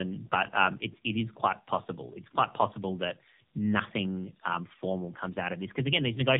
happen. But um, it's it is quite possible. It's quite possible that nothing um, formal comes out of this because again, these